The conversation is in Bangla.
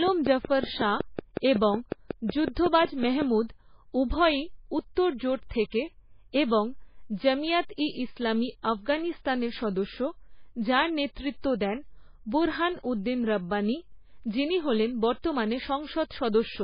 জাফর শাহ এবং যুদ্ধবাজ মেহমুদ উভয়ই 'উত্তর জোট' থেকে এবং জামিয়াত ই ইসলামী আফগানিস্তানের সদস্য যার নেতৃত্ব দেন বুরহানউদ্দিন রব্বানী, যিনি হলেন বর্তমানে সংসদ সদস্য।